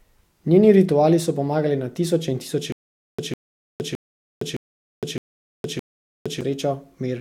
Njeni rituali so pomagali na tisoče in tisoče srečo, mir